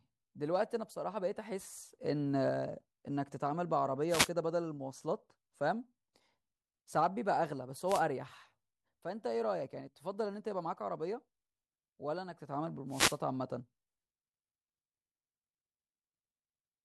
دلوقتي انا بصراحه بقيت احس ان آه، انك تتعامل بعربيه وكده بدل المواصلات فاهم ساعات بيبقى اغلى بس هو اريح فانت ايه رايك يعني تفضل ان انت يبقى معاك عربيه ولا انك تتعامل بالمواصلات عامه